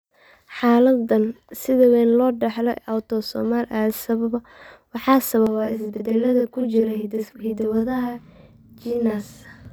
Xaaladdan sida weyn loo dhaxlo ee autosomal waxaa sababa isbeddellada ku jira hidda-wadaha GNAS.